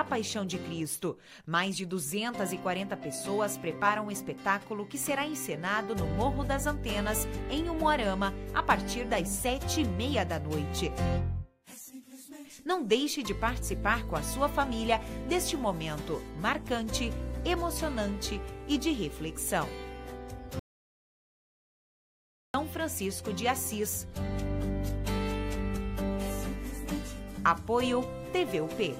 Paixão de Cristo. Mais de 240 pessoas preparam um espetáculo que será encenado no Morro das Antenas, em Umuarama, a partir das sete e meia da noite. Não deixe de participar com a sua família deste momento marcante emocionante e de reflexão. São Francisco de Assis. Apoio TVUP.